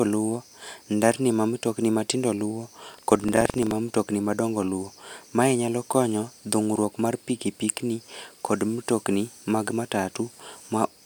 luwo, ndarni ma mtokni matindo luwo, kod ndarni ma mtokni madongo luwo. Mae nyalo konyo dhung'ruok mar pikipiki ni kod mtokni mag matatu, ma